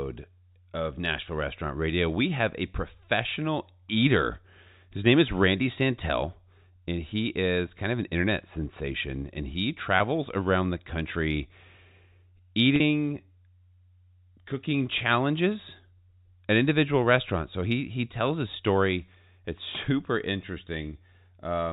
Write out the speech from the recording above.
of Nashville Restaurant Radio, we have a professional eater. His name is Randy Santel, and he is kind of an internet sensation. And he travels around the country eating cooking challenges at individual restaurants. So he he tells his story. It's super interesting. Um,